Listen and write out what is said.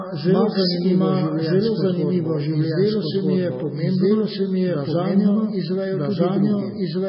Maks ima zelo zanimivo življenjsko zgodbo in zdelo se mi je pomembno, da zanjo izvejo tudi drugi.